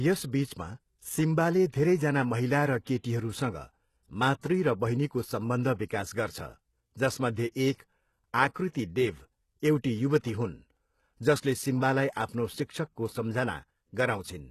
यसबिचमा, सिम्बाले धेरैजना महिला र केटीहरूसँग मातृ र बहिनीको सम्बन्ध विकास गर्छ, जसमध्ये एक आकृती डेभ, एउटी युवती हुन्, जसले सिम्बालाई आफ्नो शिक्षकको सम्झना गराउँछिन्।